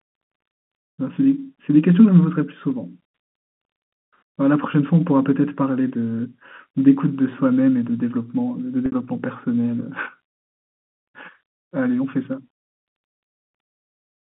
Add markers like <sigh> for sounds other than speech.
Ben, c'est des, c'est des questions que je me poserai plus souvent. Ben, la prochaine fois, on pourra peut-être parler de, d'écoute de soi-même et de développement, de développement personnel. <laughs> Allez, on fait ça.